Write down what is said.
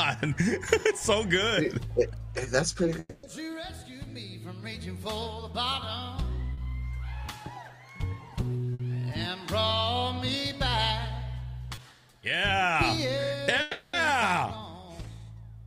it's so good. It, it, that's pretty good. But you rescued me from reaching for the bottom and brought me back. Yeah. Yeah.